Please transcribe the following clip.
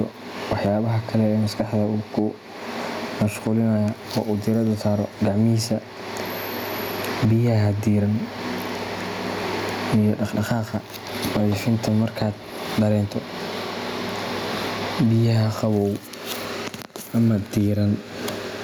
waxyaabaha kale ee maskaxda ku mashquulinaya oo uu diiradda, saaro gacmihiisa, biyaha diirran, iyo dhaq dhaqaaqa nadiifinta markaad dareento biyaha qabow ama diirran,